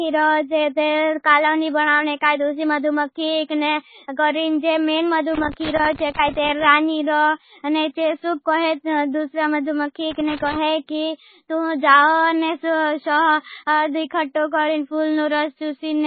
कालवनी बनावने काई दूसी मदुमक्हीरो कारिण। जे मेन मदुमक्हीरो जे काई तेरानीरो चे। सूप कोहे दूसरा मदुमक्हीरो कोहे की तुहों। जाओ ने शोह दिखटो कारिण फूल नुरस चूसीन